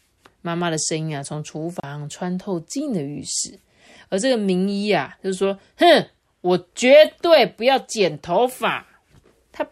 ”妈妈的声音啊，从厨房穿透进了浴室，而这个明一啊，就是说：“哼，我绝对不要剪头发。”他